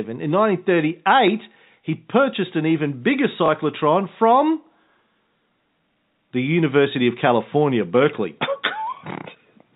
Wow. In 1938, he purchased an even bigger cyclotron from the University of California, Berkeley. Oh, God.